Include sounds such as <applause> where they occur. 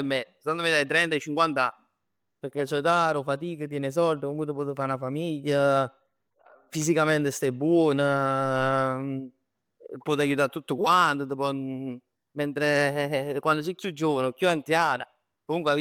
mezzo, secondo me dai trenta ai cinquant'anni. Pecchè sò età arò fatic, tien 'e sord comunque t' puoj fa 'na famiglia. Fisicamente staj buon <hesitation> puoj aiutà a tutt quant, t' pò <hesitation> mentre <hesitation> quann sij chiù giovane o chiù anzian comunque 'a